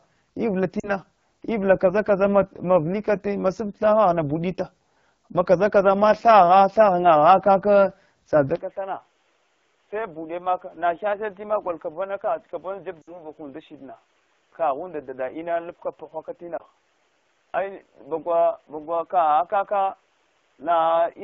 kasa masis ana tha haghama bulitama kasa kasa ama tha gha lhahaghinha kaka dzakatana se bude maka na ghya ghyel timi gol kubana kagh kubana jeb damuvah umla shidna ka ghunda dada ina lablakana pahuta tinagha ai bagwa kaka